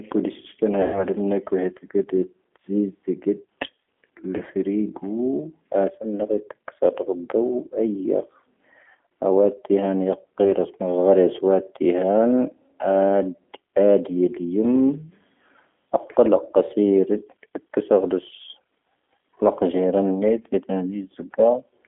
ⵏⴰⴽⵓ ⴷⵉ ⵙⵉⵙⵜⴰⵏ ⵎⵏⴰⴽⵓ ⵀⴻⵜⵉ ⴳⵓⴷ ⴷⵉⵜ ⵣⵉⵣⵣⴻ ⴳⵓⴷ ⵍⵓⴼⴻⵔⴻⴳⵓ ⴰⴰⵙⴰⵍ ⵏⴰⴽⵉⵜ ⴽⵓⵙⴰⴷ ⴳⵓⴷⴰⵡ ⴰⵢⴰⴽ. ⴰⵡⴰⵜ ⵉⵀⴰⵏ ⵢⴰⵇⵇⵉⵔⴰⵙ ⵎⵏⴳⴳⴰⵔⴻⵣ ⵡⴰⴰⵜ ⵉⵀⴰⵏ ⴰⴷ ⴰⴰⴷⵉ ⵢⴻⵍⵉⵎ. ⴰⵇⵇⴰⵍ ⴰⵇⵇⴰⵙⵉⵔⵉⴽ ⴽⵓⵙⴰⴷⵓⵙ ⵍⴰⵇⵊⵉⵔⴰⵏⵏⴻⵜ ⵢⴰⴷ ⵏⵉⵣⵉⵣⵣⴻ ⴳⴰⴷ ⴰⵢⴰⴽ ⵉⵀⴰⵏ